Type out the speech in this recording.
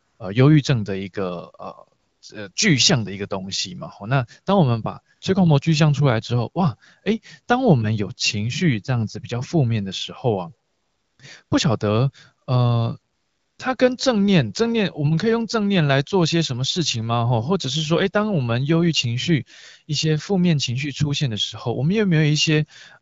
呃，忧郁症的一个呃呃具象的一个东西嘛。好，那当我们把催狂膜具象出来之后，哇，哎，当我们有情绪这样子比较负面的时候啊，不晓得呃，它跟正念，正念我们可以用正念来做些什么事情吗？哈，或者是说，哎，当我们忧郁情绪、一些负面情绪出现的时候，我们有没有一些